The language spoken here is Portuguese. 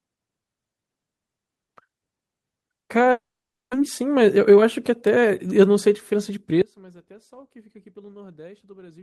Cara, sim, mas eu, eu acho que até, eu não sei a diferença de preço,